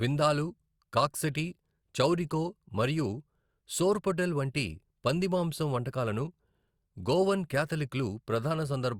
విందాలు, కాక్సటీ, చౌరికో మరియు సోర్పోటెల్ వంటి పంది మాంసం వంటకాలను గోవాన్ క్యాథలిక్లు ప్రధాన